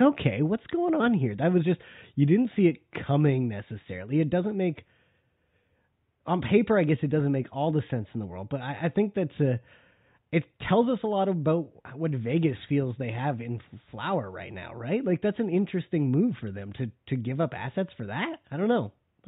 okay, what's going on here? That was just you didn't see it coming necessarily. It doesn't make on paper. I guess it doesn't make all the sense in the world, but I, I think that's a. It tells us a lot about what Vegas feels they have in flower right now, right? Like that's an interesting move for them to to give up assets for that. I don't know. I